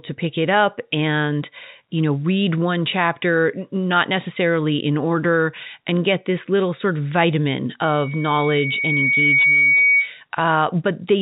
to pick it up and you know read one chapter not necessarily in order and get this little sort of vitamin of knowledge and engagement uh, but they